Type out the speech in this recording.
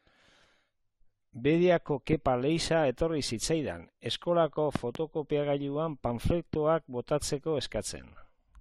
Bediako Kepa Leiza etorri zitzaidan, eskolako fotokopiagailuan panfletoak botatzeko eskatzen.